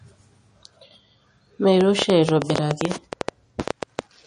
meiro oshi aitobiraki